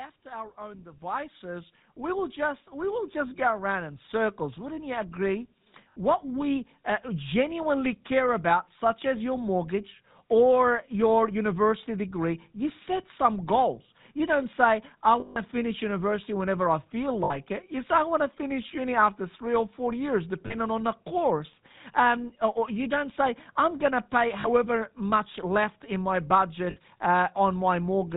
to our own devices, we will just we will just go around in circles. Wouldn't you agree? what we uh, genuinely care about, such as your mortgage or your university degree, you set some goals. You don't say, I to finish university whenever I feel like it. You say, I want to finish uni after three or four years, depending on the course. Um, or you don't say, I'm going to pay however much left in my budget uh, on my mortgage